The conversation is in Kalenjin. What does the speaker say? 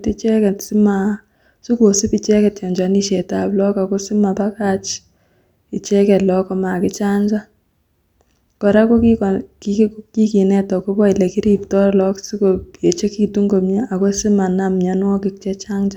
icheket simaa, sikosip icheket chonjonishetab look akoo simabakach icheket look komakichanjan, kora ko kikinet akobo olekiriptoo look sikoechekitun komnyee ako simanam mionwokik chechang